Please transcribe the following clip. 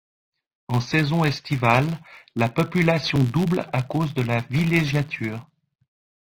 En saison estivale, la population double à cause de la villégiature.